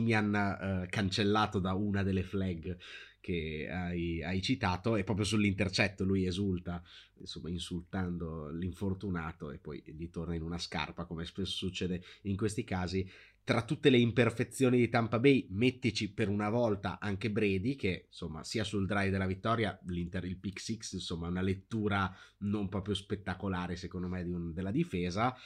Simian eh, cancellato da una delle flag che hai, hai citato e proprio sull'intercetto lui esulta, insomma insultando l'infortunato e poi gli torna in una scarpa come spesso succede in questi casi. Tra tutte le imperfezioni di Tampa Bay, mettici per una volta anche Brady, che insomma sia sul drive della vittoria, l'Inter, il pick six, insomma una lettura non proprio spettacolare secondo me di un, della difesa,